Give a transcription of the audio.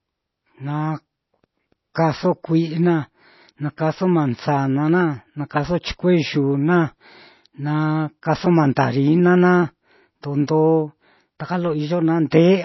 Na kaaso kui'i naá, na kaaso manzana naá, na kaaso chikueyuu naá, na kaaso mandarina naá, tondo taka lo iyo naá, nde'ya